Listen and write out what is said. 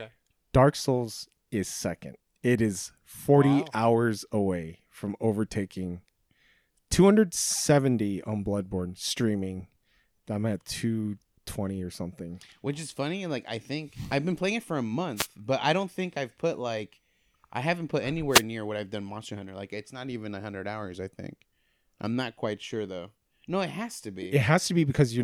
Dark Souls is second. It is 40 wow. hours away from overtaking 270 on Bloodborne streaming. I'm at 220 or something. Which is funny. Like, I think I've been playing it for a month, but I don't think I've put like, I haven't put anywhere near what I've done Monster Hunter. Like, it's not even 100 hours, I think. I'm not quite sure though. No, it has to be. It has to be because you're